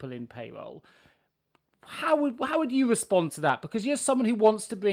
in payroll how would how would you respond to that? Because you're someone who wants to bring